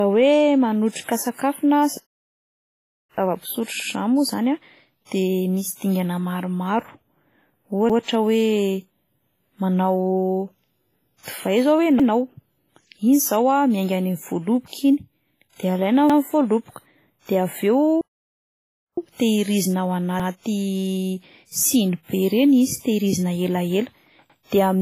hoe manotrika sakafo na zava-pisotro zany moa zany a, de misy dingana maromaro, ohatra hoe manao divay zao ianao, iny izao a miainga any amin'ny voaloboka iny de alaina ny voaloboka, de avy eo tehirizina ao anaty sinibe ireny izy, tehirizina elaela, de